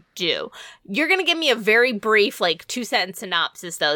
do you're gonna give me a very brief like two sentence synopsis though